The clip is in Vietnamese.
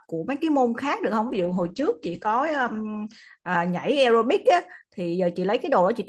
của mấy cái môn khác được không? Ví dụ hồi trước chị có um, à, nhảy aerobic á, thì giờ chị lấy cái đồ đó chị